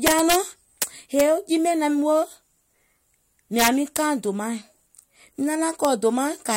jaa nɔŋ yèè jii miɛ̀ŋ naim woò mìàŋ miŋ kaaìŋ dòmaiŋ, mìŋ naŋ naàŋ kɔ̀ dɔmaìŋ, kà